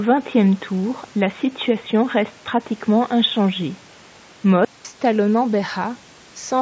vingtième tour, la situation reste pratiquement inchangée, Moss talonnant Behra sans